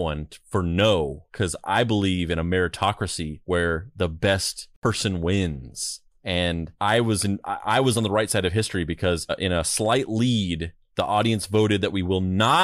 one for no, because I believe in a meritocracy where the best person wins. And I was in, I was on the right side of history because uh, in a slight lead, the audience voted that we will not